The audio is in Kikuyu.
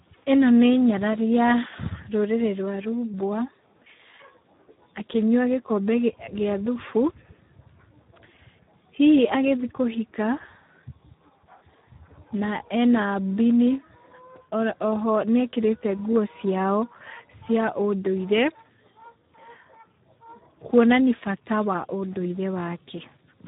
Ĩno nĩ nyarari ya rũrĩrĩ rwa rumbwa, akĩnyua gĩkombe gĩa thubu, hihi agĩthĩi kũhika, na ena mbini, oho nĩekĩrĩte nguo ciao cia ũndũire kuonania bata wa ũndũire wake